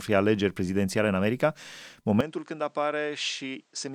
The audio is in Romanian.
fi alegeri prezidențiale în America, momentul când apare și